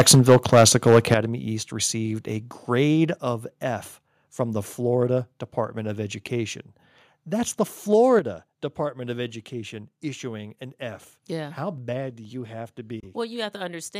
Jacksonville Classical Academy East received a grade of F from the Florida Department of Education. That's the Florida Department of Education issuing an F. Yeah. How bad do you have to be? Well, you have to understand